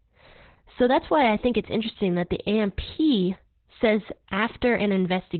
So that's why I think it's interesting that the AMP says after an investigation